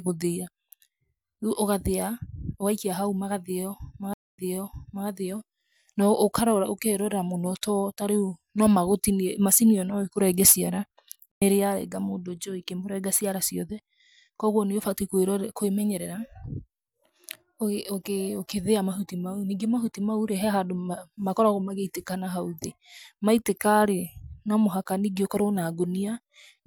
gũthĩa. Rĩu ũgathĩa, ũgaikia hau magathĩo magathĩo, na ũkarora, ũkeerora mũno to ta rĩu no magũtinie macini ĩyo no ĩkũrenge ciara, nĩ ĩrĩ ya renga mũndũ njũĩ, ĩkĩmũrenga ciara ciothe, kwoguo nĩ ũbatiĩ kwĩrora, kwĩmenyerera ũkĩthĩa mahuti mau. Ningĩ mahuti mau rĩ, he handũ makoragwo magĩitĩka nahau thĩ. Maitĩka rĩ, no mũhaka ningĩ ũkorwo na ngũnia